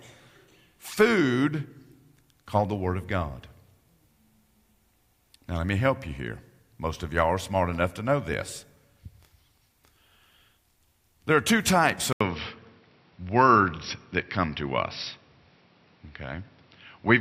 food, called the Word of God. Now, let me help you here. Most of y'all are smart enough to know this. There are two types of words that come to us. Okay? We've